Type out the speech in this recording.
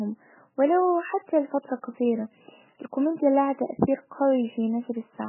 ولو حتى لفترة قصيرة الكوميديا لها تأثير قوي في نشر